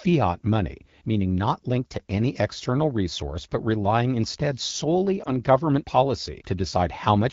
fiat money, meaning not linked to any external resource, but relying instead solely on government policy to decide how much